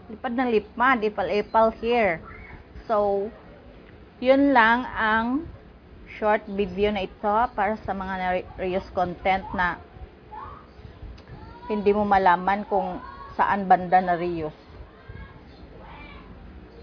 Lipad na lipad. Ipal-ipal here. So, yun lang ang short video na ito para sa mga reuse content na hindi mo malaman kung saan banda na reuse.